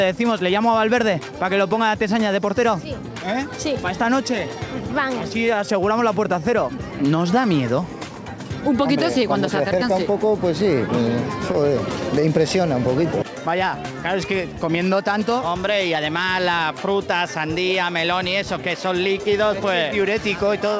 decimos, le llamo a Valverde para que lo ponga a Tesaña de portero. Sí. ¿Eh? Sí. ¿Para esta noche? Venga. Así aseguramos la puerta cero. ¿Nos da miedo? Un poquito sí, cuando, se, acercan. un poco, pues sí, Me eh, le impresiona un poquito. Vaya, claro, es que comiendo tanto. Hombre, y además la fruta, sandía, melón y eso, que son líquidos, pues. Es diurético y todo.